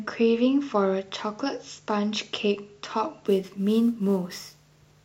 craving for a Chocolate Sponge Cake Topped with Mint Mousse